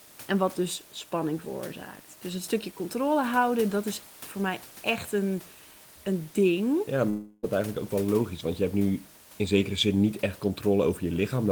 En wat dus spanning veroorzaakt. Dus het stukje controle houden, dat is voor mij echt een, een ding. Ja, dat eigenlijk ook wel logisch. Want je hebt nu in zekere zin niet echt controle over je lichaam,